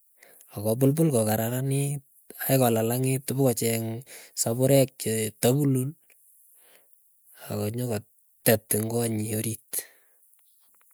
akopupul kokararanit, akoi kolalang'it ipokocheng sapurek che tapulul akonyoko tet ingonyi orit.